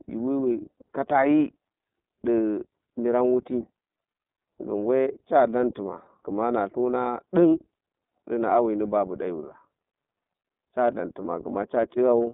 yuuwi wi katayi di miran wuti ghingin we ca than tuma gma na Ithuna din di naawini ba bu da yuza Ca than tuma gma ca aghan